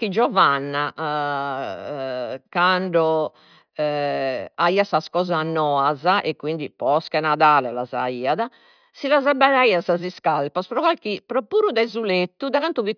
chi Giovanna cando aiat sas cosas noas, e quindi posca de Nadale las aiat, si las abbaidaiat sas iscarpas pro calchi pro puru dai su lettu, dai cantu fit